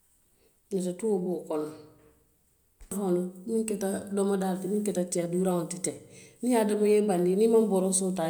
Netetuo be wo kono le, miŋ keta domodaa ti, miŋ keta tiya duuraŋo ti teŋ, niŋ i ye a domo i ye i bandii niŋ i maŋ boroosoo taa